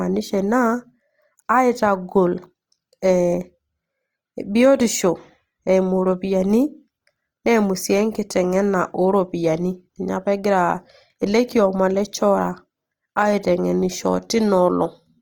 keimanisha inaa "aitagol biotisho eimu iropiani, neimu sii enkiteng'ena o iropiani", ninye opa egira ele kioma le Chora aiteng'enisho teinaa olong'.